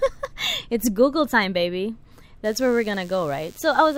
it's google time baby that's where we're gonna go right so i was